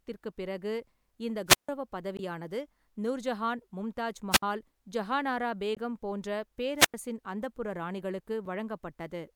மரணத்திற்குப் பிறகு, இந்த கௌரவப் பதவியானது நூர்ஜஹான், மும்தாஜ் மஹால், ஜஹானாரா பேகம் போன்ற பேரரசின் அந்தப்புற ராணிகளுக்கு வழங்கப்பட்டது.